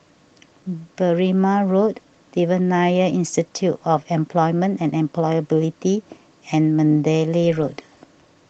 Berrima Road Devan Nair Institute of Employment and Employability and Mandalay Road